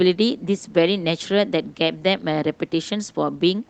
this very natural that gave them a reputations for being